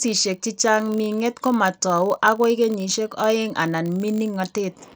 kesishek ming'et ko mo tou akoi kenyishek aeng' anan mining'natet.